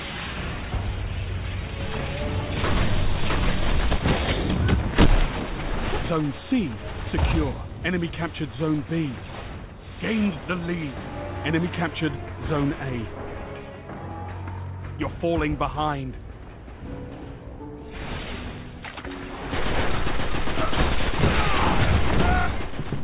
Zone C, secure. Enemy captured Zone B. Gained the lead. Enemy captured Zone A. You're falling behind.